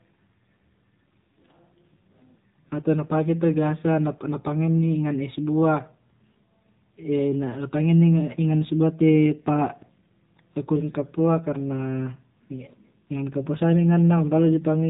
ato napake tau biasa napake pangngai es buah na pangngai es buah te kuring kapoa karna kapoa siami enangna maballo di